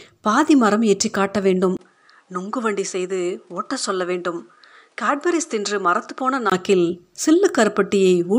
பாதி மரம் ஏற்றி காட்ட வேண்டும் நுங்கு வண்டி செய்து ஓட்ட சொல்ல வேண்டும் காட்பரிஸ் தின்று மரத்து போன நாக்கில் சில்லு கருப்பட்டியை